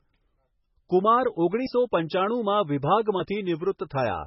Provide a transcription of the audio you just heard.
કુમાર ઓગણીસો પંચાણુમાં વિભાગમાંથી નિવૃત્ત થયા.